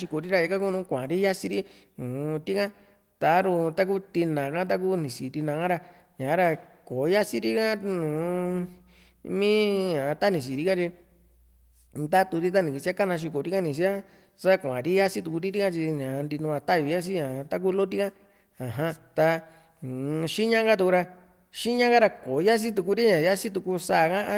ra ika kuu´nú kua´ri yasi´ri uu-m tika ta a´ru taku tina ka taku ni sii tina ka ra ña´ra kò´o yasi´ri ha uu-m mii ña tani siri´ka tyi ntaturi ta ni kísia kanaxikori ka ni kisíaa sakuari yasi´tukuri ri´ka tyi ña ntinu´a tayu yasi taku loti ka aja ta uu- n xiña ka tuku ra xiña ka´ra kò´o yasitukuri ña ña yasi tuku sáa ha